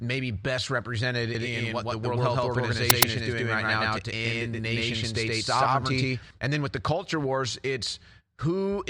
maybe best represented in what the World Health Organization is doing right now to end nation state sovereignty. And then with the culture wars, it's who